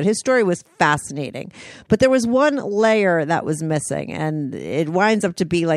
His story was fascinating, but there was one layer that was missing, and it winds up to be like